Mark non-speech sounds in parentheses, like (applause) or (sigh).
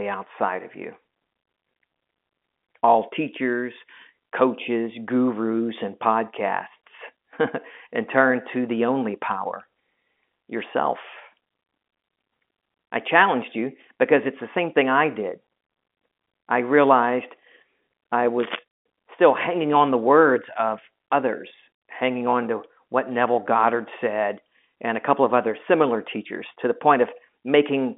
the outside of you. All teachers, coaches, gurus, and podcasts, (laughs) and turn to the only power yourself. I challenged you because it's the same thing I did. I realized I was still hanging on the words of others, hanging on to what Neville Goddard said and a couple of other similar teachers to the point of making